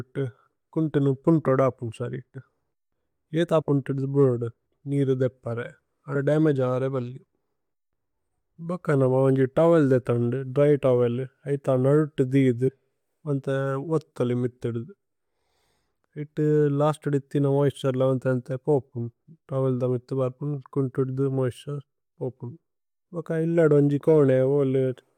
സുരുതു കുന്തു നുമ്പുന്തു। ഓദപുമ് സരിതു ഏത കുന്തു ദുദു ബുരുദു നിരു। ദേപ്പരേ അന്ദു ദമഗേ അര ബല്ലി ഭക നമ വന്ജി। തോവേല് ദേ ഥന്ദു ദ്ര്യ് തോവേല് ഐഥ നലുതു ദിദു। വന്ഥേ ഓത്ഥോലി മിത്തിദു ഐഥു ലസ്തു। ദിത്ഥി ന മോഇസ്തുരേ ല വന്ഥേ അന്ഥേ പോപുമ് തോവേല്। ദ മിത്തു ബര്പുമ് കുന്തു ദുദു മോഇസ്തുരേ പോപുമ് ഭക। ഇല്ലദു വന്ജി കോനേ അവോലേ